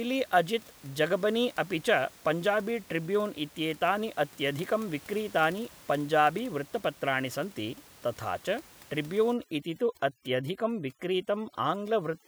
अजित् जगबनी अपि च पञ्जाबी ट्रिब्यून् इत्येतानि अत्यधिकं विक्रीतानि पञ्जाबीवृत्तपत्राणि सन्ति तथा च द ट्रिब्यून् इति तु अत्यधिकं विक्रीतम् आङ्ग्लवृत्तपत्रम्